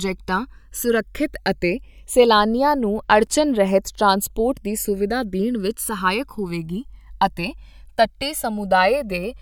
ਪ੍ਰੋਜੈਕਟਾਂ ਸੁਰੱਖਿਅਤ ਅਤੇ ਸੈਲਾਨੀਆਂ ਨੂੰ ਅੜਚਨ ਰਹਿਤ ਟ੍ਰਾਂਸਪੋਰਟ ਦੀ ਸੁਵਿਧਾ ਦੇਣ ਵਿੱਚ ਸਹਾਇਕ ਹੋਵੇਗੀ ਅਤੇ ਤੱਟੀ ਸਮੁਦਾਏ ਦੇ